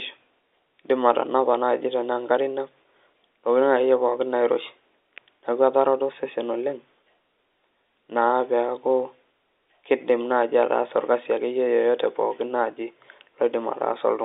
iindim atanapa naaji tenaa enkare inap, intokitin akeyie pookin nairoshi. Neeku etareto osesen oleng', naa peeaku kidim naaji ataasa orkasi akeyie yeyote pookin naji oidim ataasa